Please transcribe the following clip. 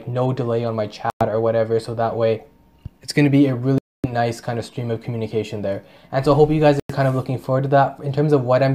no delay on my chat or whatever, so that way it's going to be a really nice kind of stream of communication there. And so I hope you guys are kind of looking forward to that. In terms of what I'm